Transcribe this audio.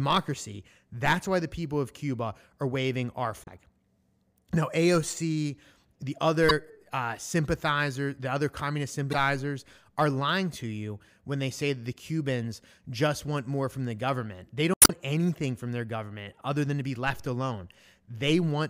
democracy. That's why the people of Cuba are waving our flag. Now, AOC, the other uh, sympathizer, the other communist sympathizers are lying to you when they say that the Cubans just want more from the government. They want anything from their government other than to be left alone. They want